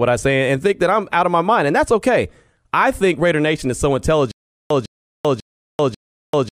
what I say, and think that I'm out of my mind, and that's okay. I think Raider Nation is so intelligent.